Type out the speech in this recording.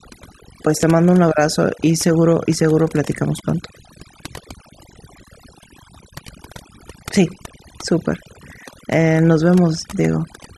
pues te mando un abrazo y seguro, y seguro platicamos pronto. Sí, súper. Eh, nos vemos, Diego.